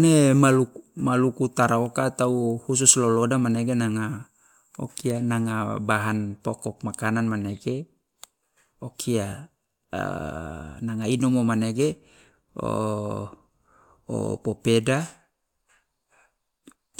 Ngone malu maluku utara oka atau khusus loloda manege nanga o kia nanga bahan pokok makanan manege o kia nanga inomo manege o popeda,